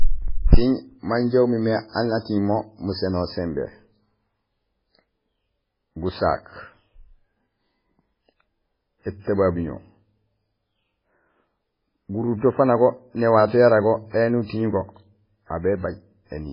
Muting maan umimé aan ating mo musénool simbé: gusaak, étubabiño, guruto fanago néwato yara go éni uting go aw bébaj éniin.